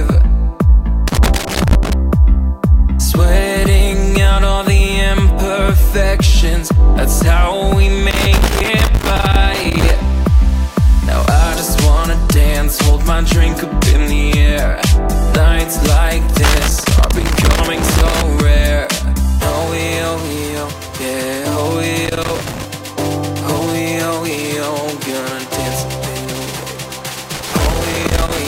imperfections That's how we make it by Now I just wanna dance, hold my drink up in the air Nights like this are becoming so rare Oh yo, oh, yo, oh, yeah, oh yo Oh yo, oh, yo, gonna